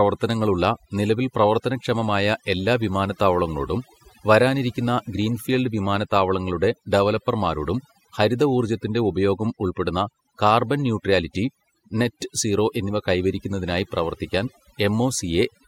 പ്രവർത്തനങ്ങളുള്ള, നിലവിൽ പ്രവർത്തനക്ഷമമായ എല്ലാ വിമാനത്താവളങ്ങളോടും, വരാനിരിക്കുന്ന ഗ്രീൻഫീൽഡ് വിമാനത്താവളങ്ങളുടെ ഡവലപ്പർമാരോടും ഹരിത ഊർജ്ജത്തിന്റെ ഉപയോഗം ഉൾപ്പെടുന്ന കാർബൺ ന്യൂട്രാലിറ്റി, നെറ്റ് സീറോ എന്നിവ കൈവരിക്കുന്നതിനായി പ്രവർത്തിക്കാൻ എംഒസിഎ